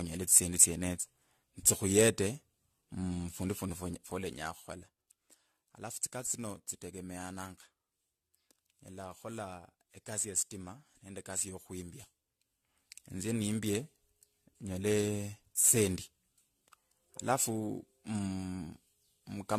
onyele tsisendi tsenetsyo tsikhuyeta mmmh mufundu fundi fwo fwolenya khukhola. Alafu tsikasi tsino, tsitegemeananga, nyela khukhola ekasi ye stima nende ya okhwimbya, inzye nimbya enyole etsisendi alafu mmmh mkamane